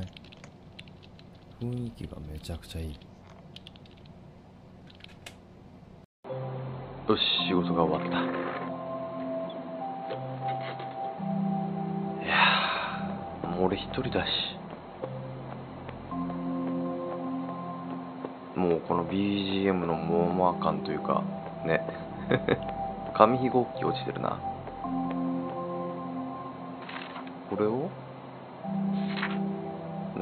雰囲気がめちゃくちゃいい。よし、仕事が終わった。いやもう俺一人だし。もうこの BGM のモーマー感というかね 紙飛行機落ちてるなこれを